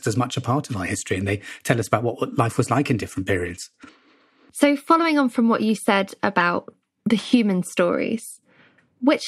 as much a part of our history and they tell us about what life was like in different periods. So following on from what you said about the human stories, which